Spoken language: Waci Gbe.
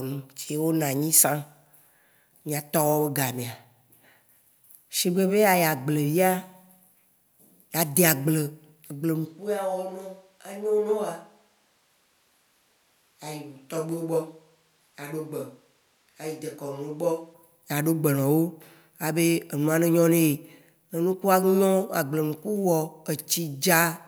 tsiwo nanyi sã, mia tɔwo gamea, shigbé be ayi agblé via, ade aglé, aglé nukuwo a wɔ nɔaoa, a nyɔ nɔwoa, a yi ʋu tɔgbewo gbɔ, a ɖo gbe. A yi dékɔnuwo gbɔ, a ɖo gbe nɔwo a bé, énua né nyo ne yé. Né, nukua nyɔ̃, agble nuku wɔ, étsi dza